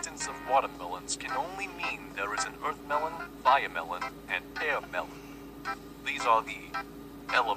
of watermelons can only mean there is an earth melon, fire melon, and air melon. These are the